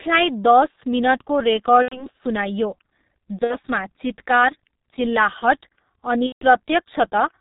दस मिनटको रेकर्डिङ सुनाइयो जसमा चित्कार, चिल्लाहट अनि प्रत्यक्षतः